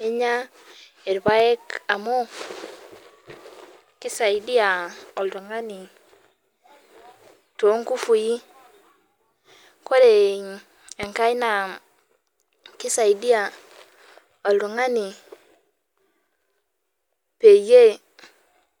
ninyia irpaek amu kisaidai oltung'ani too nguvui ore enkae naa keisaidia oltung'ani peyie